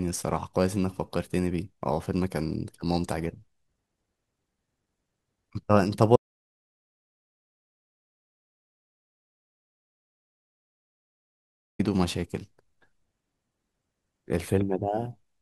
الصراحه كويس انك فكرتني بيه اه فيلم كان كان ممتع جدا انت انت برضه ميدو مشاكل الفيلم ده